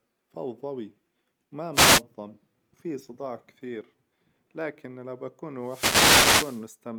فوظوي، ما منظم، وفي صداع كثير، لكن إذا بكون وحدي بكون مستمتع،